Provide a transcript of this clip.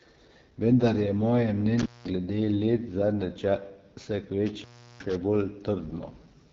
Vendar je moje mnenje glede let zadnje čase kvečjemu bolj trdno.